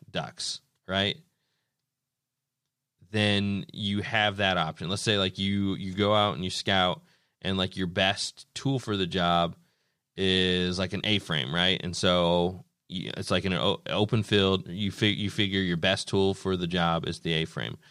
ducks, right? Then you have that option. Let's say like you you go out and you scout and like your best tool for the job is like an A frame, right? And so it's like an open field. You fig- you figure your best tool for the job is the A frame,